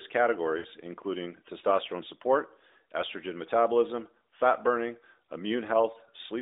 categories, including testosterone support, estrogen metabolism, fat burning, immune health, sleep